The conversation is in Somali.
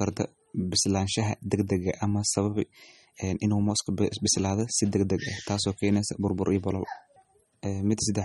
karto bislashaha dagdaga ah, inu moska bisladho si dagdagg ah inu moska burbur iyo boohol, miida sadaxad